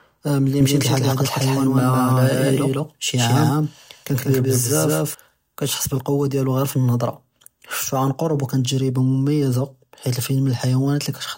מִלִּי מְשִׁيت לְחַדִּיקַת אֶלְחַיַוָאן מְעַא אֶלְעַאִלַה שִׁי עָאם כָּאן כְּבִּיר בְּזַאף וְכַאתְחַס בֶּאלְקּוּעָה דִּיַאלוּ גִ'יר פִי אֶלְנַظְרָה, שַׁפְתוּ עَنْ קִרְבּוּ כָּאנְת תַּגְרִיבָה מְמַיֶּזָה חִית אֶלְפִּיל מִן אֶלְחַיַוָאןַאת לִי כַּאתְחַלִּיך